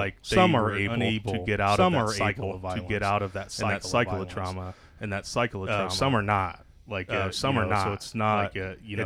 like they were unable. Some are able to get out of that cycle of violence and that cycle of trauma. Uh, some are not. Like uh, you